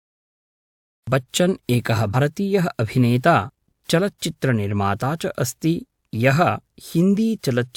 बच्चन् एकः भारतीयः अभिनेता चलच्चित्रनिर्माता च अस्ति यः हिन्दीचलच्चित्रेषु